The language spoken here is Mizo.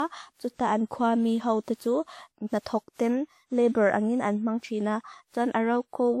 Txuta ankua mi hau te txua. Na tok ten labor angin anmang txina. Txuan aroko